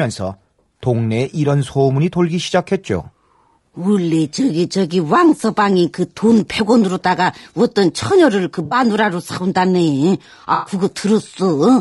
바뀌면서 동네에 이런 소문이 돌기 시작했죠. 원래 저기 저기 왕서방이 그돈 100원으로다가 어떤 처녀를 그 마누라로 사온다네. 아 그거 들었어?